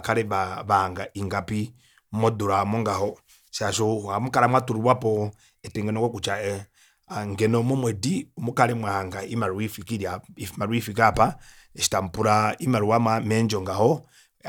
okukala vahanga ingapi modula aamo ngaho shaashi ohamukala mwatulilwapo etengeneko kutya ngeno momwedi omukale mwahanga oimaliwa ifike aapa eshi tamupula oimaliwa meendjo ngaho